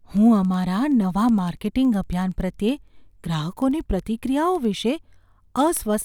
હું અમારા નવા માર્કેટિંગ અભિયાન પ્રત્યે ગ્રાહકોની પ્રતિક્રિયાઓ વિશે અસ્વસ્થતા